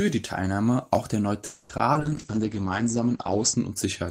die Teilnahme auch der Neutralen an der gemeinsamen Außen- und